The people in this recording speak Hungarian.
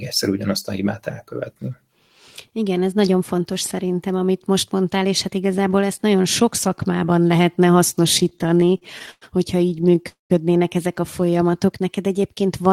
egyszer ugyanazt a hibát elkövetni. Igen, ez nagyon fontos szerintem, amit most mondtál, és hát igazából ezt nagyon sok szakmában lehetne hasznosítani, hogyha így működnének ezek a folyamatok. Neked egyébként van